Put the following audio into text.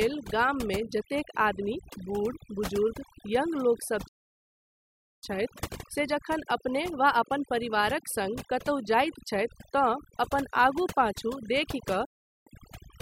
लेल गाममे जतेक आदमी, बूढ़, बुजुर्ग, यंग लोकसभ छथि से जखन अपने वा अपन परिवारक सङ्ग कतहुँ जाइत छथि तँ अपन आगू पांछू देखि कऽ